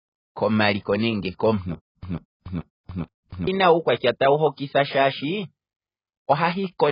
komaliko nenge komuntu, ohina uukwatya tawu hokitha shaashi, ohahi